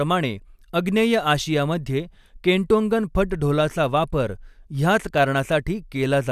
आग्नेय आशियामध्ये, केंटोंगन फट ढोलाचा वापर ह्याच कारणासाठी केला